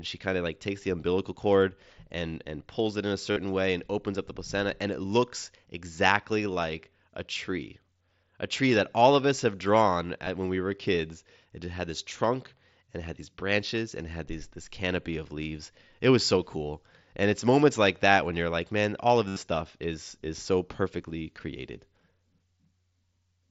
she kind of like takes the umbilical cord and and pulls it in a certain way and opens up the placenta, and it looks exactly like a tree, a tree that all of us have drawn at, when we were kids. It had this trunk and it had these branches and it had these this canopy of leaves. It was so cool. And it's moments like that when you're like, man, all of this stuff is is so perfectly created.